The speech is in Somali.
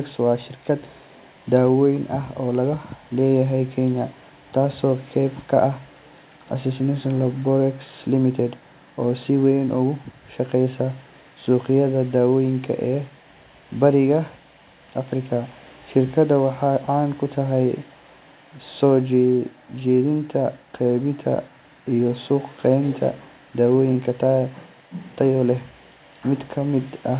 waa shirkad dawooyin ah oo laga leeyahay Kenya, taasoo qayb ka ah Assene-Laborex Limited, oo si weyn uga shaqeysa suuqyada dawooyinka ee Bariga Afrika. Shirkaddan waxay caan ku tahay soo dejinta, qaybinta, iyo suuq-geynta dawooyin tayo leh. Mid ka mid ah